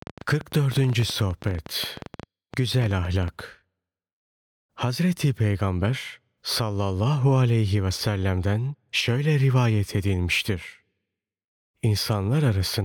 44. Sohbet Güzel Ahlak Hazreti Peygamber sallallahu aleyhi ve sellem'den şöyle rivayet edilmiştir. İnsanlar arasına